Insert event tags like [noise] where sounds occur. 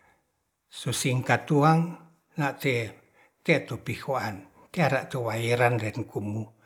Susingkat tuang nga'te tetupihoan tera to wairan re [unintelligible]